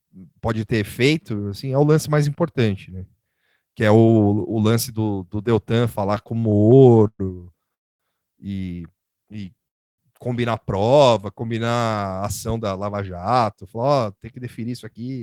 pode ter efeito, assim, é o lance mais importante, né? Que é o, o lance do, do Deltan falar como ouro e combinar prova, combinar ação da Lava Jato, falar, ó, oh, tem que definir isso aqui